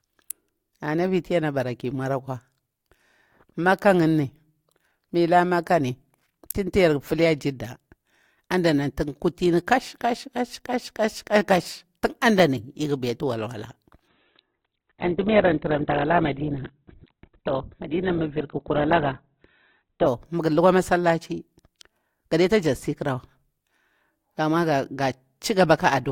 Ana vatu yana bara ki mau akwa makka yinni mi la makka ni tuntu yarku fuli a ha jidda adani antu kati kash kash kash kash tun aɗani iƙa betu wal wala antu mu yar turam ta ka la madina to madina mah virkha kuralaga to mah ga lakwa masallaci gadeta jittu si kharawa ga mau ga chigaba ka addua